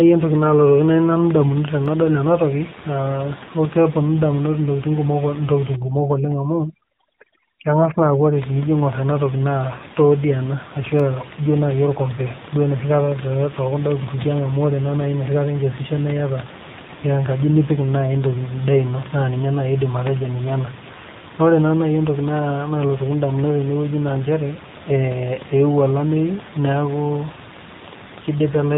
naai entoki naalotoki naai nanu indamunot enadol ena toki naa kepwonu indamunot intokiting kumok oleng amu keng'as naa aaku tenijo aing'urr ena toki naa store dii ena ashu ijo naai orkombe duo enoshi kata tookunda kutukie ang' naa enoshi kata ikesishe naa iyata enkaji nipik naai intokiting naa ninye naai aidim atejo ninye ena. Ore naa nai entoki nalotoki indamunot tene naa nchere eewuo olameyu neeku idipa ele